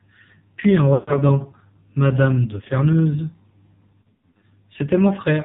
Puis, regardant M^{me} de Ferneuse : —«C’était mon frère.